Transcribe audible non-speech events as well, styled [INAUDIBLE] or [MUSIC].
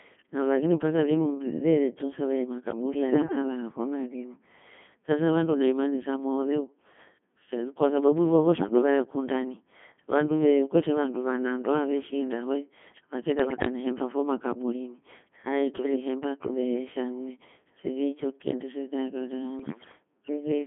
na lakini mpaka linu veve tunsa ve makaburi alya nalaafo na linu sasa vandu na imani samwao leu sha- kwa sababu vovo shandu vaekundani ve- kwetre vandu vana ndoa veshiinda oh [HESITATION] vakeenda vakane hemba fo makaburini hai tuli hemba truvee shanunywe sijui choiki ndishi sijui